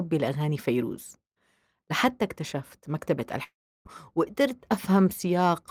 حبي لأغاني فيروز لحتى اكتشفت مكتبة وقدرت أفهم سياق